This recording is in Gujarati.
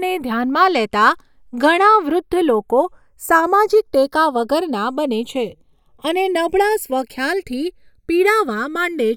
ધ્યાનમાં લેતા ઘણા વૃદ્ધ લોકો સામાજિક ટેકા વગરના બને છે અને નબળા સ્વ ખ્યાલથી પીડાવા માંડે